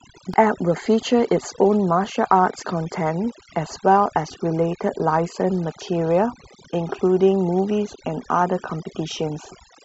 the app will feature its own martial arts content as well as related licensed material including movies and other competitions